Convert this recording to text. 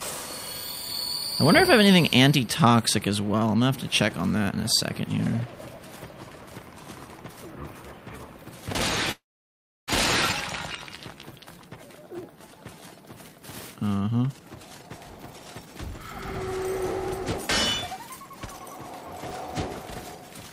I wonder if I have anything anti-toxic as well. I'm gonna have to check on that in a second here. Uh-huh.